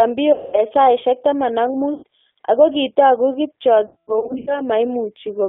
Mbio eng saisyek taman ak muut ako kitagu kipchoge kouyo maimuchi